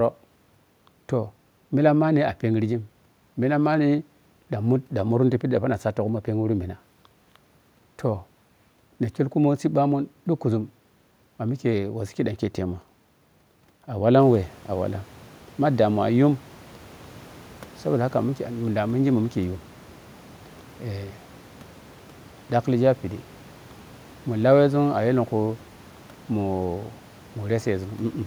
toh millan manni a pheghirigi mallan manni nɗan mu ɗan muriti phiɗi ɗan phanag saatu kuma phen ghiri minnah na kher kummoh sii nba mun ɗhu kuȝun mamiky wasii ghenghena ketemawa ta wɛ awallan ma ɗamuayhug sabodahaka mikyemun da mengi ma mikye yun eh hakhillighi ya phiɗi mullawgun a clɛnkhu.